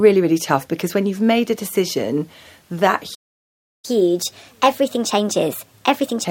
really, really tough because when you've made a decision that huge, everything changes everything